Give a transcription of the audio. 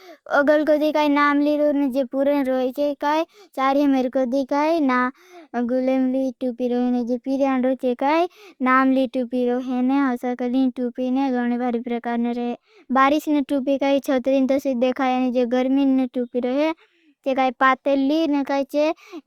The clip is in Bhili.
अगल कोदी काई नामली रोई। जे पुरेन रोईचे काई चारी मेर कोदी काई। ना गुलेमली तूपी जे पिर्यान रोईचे। काई नामली तूपी रोई। अलग-अलग तूपी काई अगल कोदी काई